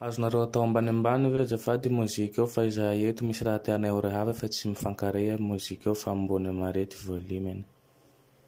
Azonareo atao ambanimbany ve azafady moziky io fa izahay eto misy raha tianay ho rehafe fa tsy mifankare am moziky io fa ambony mare ty voliminy!